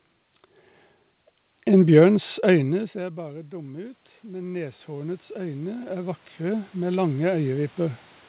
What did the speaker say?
En bjørns øyne ser bare dumme ut, men neshornets øyne er vakre, med lange øyevipper.